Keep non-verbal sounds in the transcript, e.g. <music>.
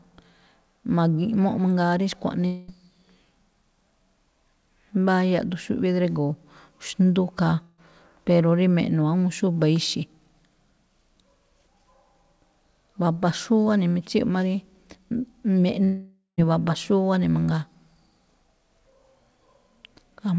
ma̱gi̱ꞌmu mangaa rí xkuaꞌnii. Mbá yaꞌduun xúꞌví drígo̱o̱ xndú khaa, pero rí me̱ꞌno̱ awúun xúba̱ ixi̱. <noise> waba xúwá ne̱, mí tsíꞌyoꞌ má rí me̱ꞌno̱ ne̱, waba xúwá ne mangaa, <noise> ga̱jma̱á